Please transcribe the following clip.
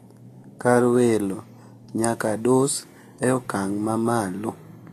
Kar welo nyaka dus e okang` mamalo.